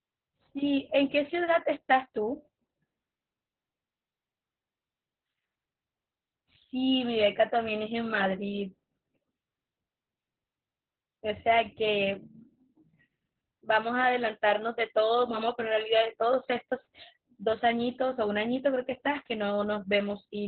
Sí, ¿en qué ciudad estás tú? Sí, mi beca también es en Madrid, o sea que vamos a adelantarnos de todo, vamos a poner al día de todos estos dos añitos o un añito creo que estás, que no nos vemos y